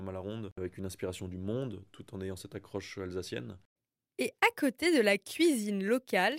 à la ronde, avec une inspiration du monde, tout en ayant cette accroche alsacienne. Et à côté de la cuisine locale